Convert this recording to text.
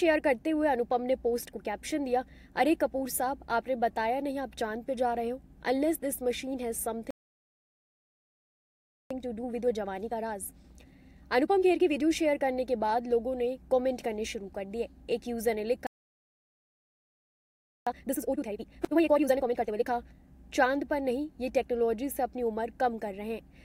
share करते हुए अनुपम ने पोस्ट को कैप्शन दिया अरे कपूर साहब आपने बताया नहीं आप चांद पे जा रहे हो unless this machine has something to do with your जवानी का राज अनुपम खेर की वीडियो शेयर करने के बाद लोगों ने कमेंट करने शुरू कर दिए एक यूज़र ने लिखा this is O two therapy तो वहीं एक और यूज़र ने कमेंट करते हुए लिखा चांद पर नहीं ये टेक्नोलॉजी से अपनी उम्र कम कर रहे हैं